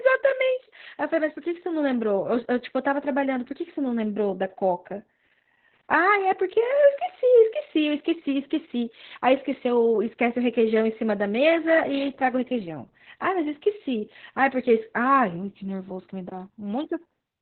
Exatamente. Aí eu falei, mas por que que você não lembrou? Eu, eu, tipo, eu tava trabalhando, por que que você não lembrou da Coca? Ah, é porque eu esqueci, eu esqueci, eu esqueci, esqueci. Aí esqueceu, esquece o requeijão em cima da mesa e estraga o requeijão. Ah, mas eu esqueci. Ah, é porque... es- Ai, ui, que nervoso que me dá. Um monte de...